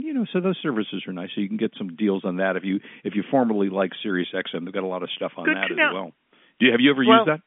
you know, so those services are nice. So you can get some deals on that if you if you formerly like Sirius XM. They've got a lot of stuff on Good that as well. Do you, have you ever well, used that?